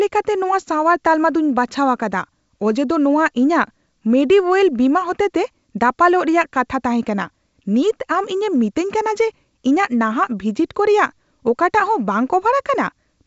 ᱞᱮᱠᱟᱛᱮ ᱱᱚᱶᱟ ᱥᱟᱶᱟᱨ ᱛᱟᱞᱢᱟ ᱫᱩᱧ ᱵᱟᱪᱷᱟᱣ ᱟᱠᱟᱫᱟ ᱚᱡᱮᱫᱚ ᱱᱚᱶᱟ ᱤᱧᱟᱹᱜ ᱢᱮᱰᱤᱣᱳᱭᱮᱞ ᱵᱤᱢᱟ ᱦᱚᱛᱮᱛᱮ ᱫᱟᱯᱟᱞᱚᱜ ᱨᱮᱭᱟᱜ ᱠᱟᱛᱷᱟ ᱛᱟᱦᱮᱸ ᱠᱟᱱᱟ ᱾ ᱱᱤᱛ ᱟᱢ ᱤᱧᱮᱢ ᱢᱤᱛᱟᱹᱧ ᱠᱟᱱᱟ ᱡᱮ ᱤᱧᱟᱹᱜ ᱱᱟᱦᱟᱜ ᱵᱷᱤᱡᱤᱴ ᱠᱚ ᱨᱮᱭᱟᱜ ᱚᱠᱟᱴᱟᱜ ᱦᱚᱸ ᱵᱟᱝ ᱠᱚᱵᱷᱟᱨ ᱟᱠᱟᱱᱟ ?